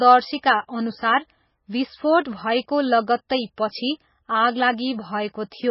अनुसार विस्फोट भएको लगत्तै पछि आगलागी भएको थियो।